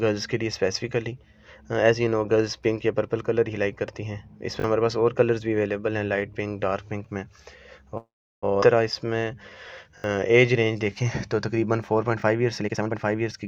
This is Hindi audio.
गर्ल्स के लिए specifically as you know girls pink या पर्पल कलर ही लाइक करती हैं इसमें हमारे पास और कलर्स भी अवेलेबल हैं लाइट पिंक डार्क पिंक में और तरह इसमें एज uh, रेंज देखें तो तकरीबन 4.5 ईयर्स से लेकर सेवन पॉइंट फाइव ईयर्स की